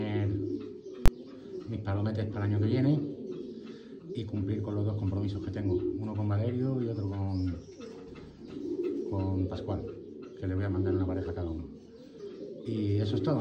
mis palometes para el año que viene y cumplir con los dos compromisos que tengo, uno con Valerio y otro con, con Pascual, que le voy a mandar una pareja a cada uno. Y eso es todo,